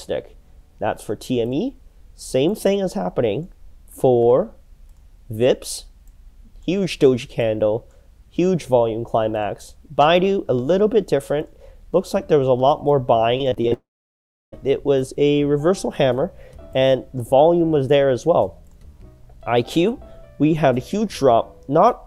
That's for TME. Same thing is happening for VIPS, huge doji candle, huge volume climax. Baidu, a little bit different. Looks like there was a lot more buying at the end it was a reversal hammer and the volume was there as well. IQ, we had a huge drop, not